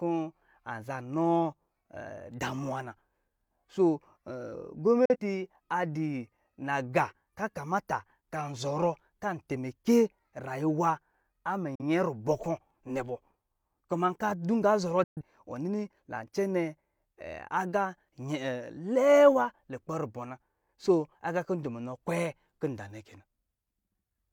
kɔ̄ an za nɔ damuwa na. Soo, gominati, a di nagá ka kamata kan zɔrɔ kan tɛmɛke rayuwa a minyɛ rubɔ kɔ̄ nɛ bɔ. Kuma kaa dinga zɔrɔ ɔ nini lan cɛnɛ agá lɛɛ wa lukpɛ rubɔ na, soo, ag` kɔ̄ dɔ munɔ kwe kɔ̄ da nɛ kɛ na.